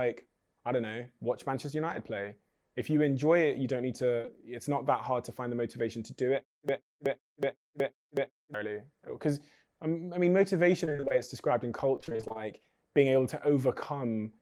like I don't know, watch Manchester United play if you enjoy it, you don't need to, it's not that hard to find the motivation to do it. That's necessarily. Because, um, I mean, motivation in the way it's described in culture is like being able to overcome